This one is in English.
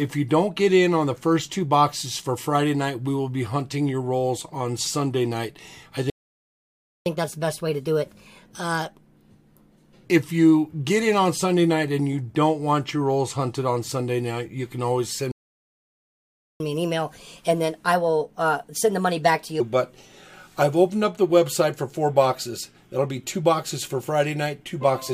if you don't get in on the first two boxes for Friday night, we will be hunting your rolls on Sunday night. I think that's the best way to do it. Uh, if you get in on Sunday night and you don't want your rolls hunted on Sunday night, you can always send me an email and then I will uh, send the money back to you. But I've opened up the website for four boxes. That'll be two boxes for Friday night, two boxes